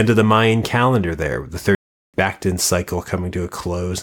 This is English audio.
end of the Mayan calendar there, the 13th Baktun cycle coming to a close,